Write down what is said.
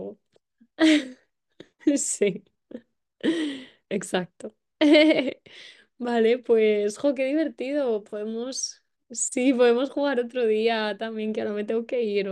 Sí, exacto. Vale, pues, jo, qué divertido. Podemos, sí, podemos jugar otro día también, que ahora me tengo que ir,